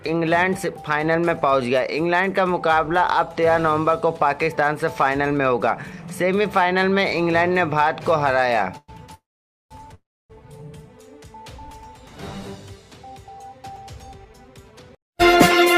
England से final में पहुंच गया इंग्लैंड का मुकाबला अब तेरह नवंबर को पाकिस्तान से फाइनल में होगा सेमीफाइनल में इंग्लैंड ने भारत को हराया